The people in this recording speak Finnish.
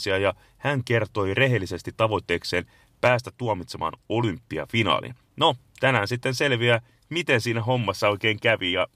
ja hän kertoi rehellisesti tavoitteekseen päästä tuomitsemaan olympiafinaalin. No, tänään sitten selviää, miten siinä hommassa oikein kävi ja